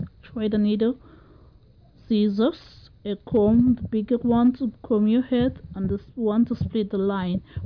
thread needle, scissors, a comb, the bigger one to comb your head and this one to split the line.